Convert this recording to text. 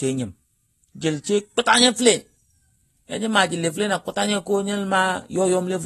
she nyim tʊn kʊta naja ma jəlle fəlen akʊta nyo